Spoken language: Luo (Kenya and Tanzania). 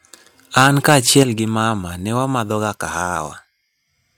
An kaachiel gi mama ne wamadhoga kahawa.